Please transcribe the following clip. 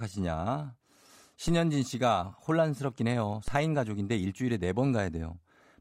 생각하시냐. 신현진 씨가 혼란스럽긴 해요. 4인 가족인데 일주일에 4번 가야 돼요.